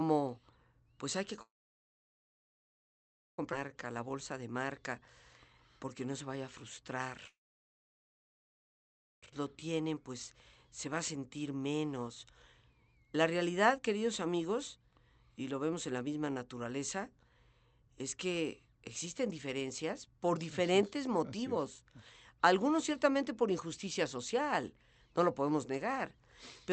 cómo pues hay que comprarle marca, la bolsa de marca, porque no se vaya a frustrar, lo tienen, pues se va a sentir menos. La realidad, queridos amigos, y lo vemos en la misma naturaleza, es que existen diferencias por diferentes motivos. Algunos ciertamente por injusticia social, no lo podemos negar,